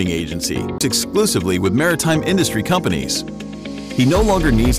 agency exclusively with maritime industry companies. He no longer needs